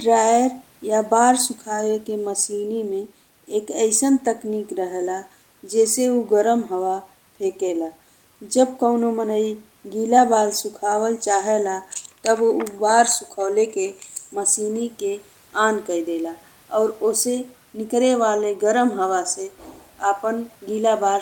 Dryer या बार सुखावले के मसीनी में एक अइसन तकनीक रहेला जिसे उ गरम हवा फेकला। जब कउनो मनई गीला बाल सुखावल चाहेला तब उ बार सुखावले के मसीनी के ऑन कइ देला और ओसे निकरे वाले गरम हवा से आपन गीला बार